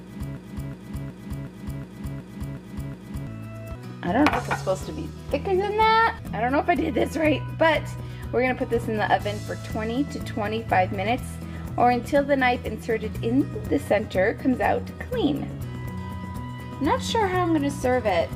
I don't know if it's supposed to be thicker than that. I don't know if I did this right, but we're gonna put this in the oven for 20 to 25 minutes or until the knife inserted in the center comes out clean. not sure how I'm gonna serve it.